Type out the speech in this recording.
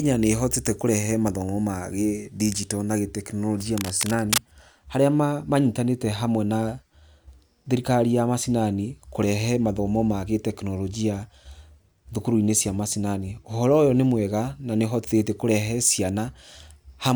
Kenya nĩ ĩhotete kũrehe mathomo ma gĩdinjito na gĩtekinoronjia macinani, harĩa manyitanĩte hamwe na thirikari ya macinani, kũrehe mathomo ma gĩtekinoronjia thukuru-inĩ cia macinani. Ũhoro ũyũ nĩ mwega na nĩ ũhotithĩtie kũrehe ciana